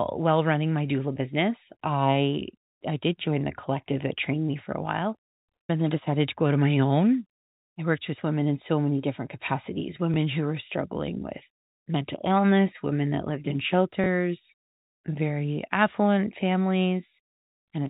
while running my doula business. I I did join the collective that trained me for a while and then decided to go to my own. I worked with women in so many different capacities, women who were struggling with mental illness, women that lived in shelters, very affluent families. And at